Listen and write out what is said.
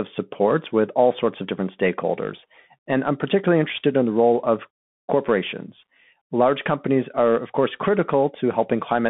of support with all sorts of different stakeholders. And I'm particularly interested in the role of corporations. Large companies are of course critical to helping climate